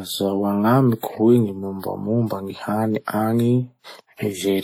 Lazao agnamiko hoe gny mombamomba gny hany agny Nizeria?